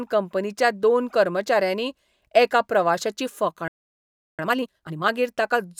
कंपनीच्या दोन कर्मचाऱ्यांनी एका प्रवाशाचीं फकांणां मारली आनी मागीर ताका